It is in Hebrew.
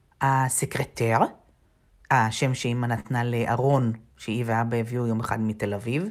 הסקרטר, השם שאימא נתנה לארון, שהיא ואבא הביאו יום אחד מתל אביב,